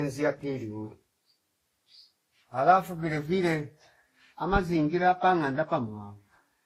yatiriu alafu vile vile ama zingira panganda pamwao